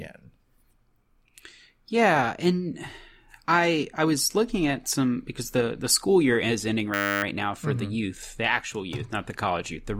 again. Yeah, and I I was looking at some because the the school year is ending right now for mm-hmm. the youth, the actual youth, not the college youth, the